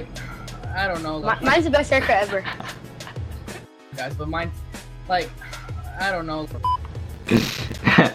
I don't know. Like, mine's the best haircut ever. guys, but mine's like, I don't know.